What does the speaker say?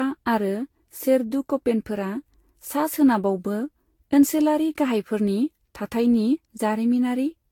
आरो शेरडुकपेनफोरा सा सोनाबावबो ओनसोलारि गाहायफोरनि थाथायनि जारिमिनारि